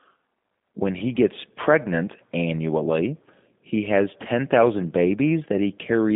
when he gets pregnant annually, he has 10,000 babies that he carries